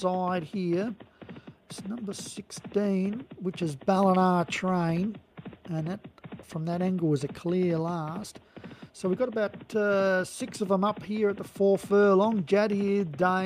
outside here. It's number 16, which is Ballinar Train. And that from that angle was a clear last. So we've got about uh, six of them up here at the four furlong. Jad here, Dave,